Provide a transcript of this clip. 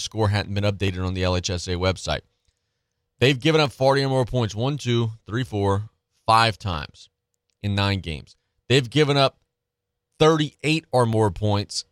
underscore hadn't been updated on the LHSA website. They've given up 40 or more points one, two, three, four, five times in nine games. They've given up 38 or more points